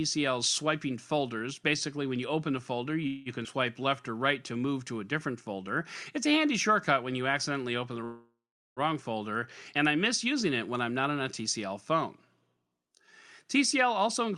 TCL's swiping folders. Basically, when you open a folder, you can swipe left or right to move to a different folder. It's a handy shortcut when you accidentally open the wrong folder, and I miss using it when I'm not on a TCL phone. TCL also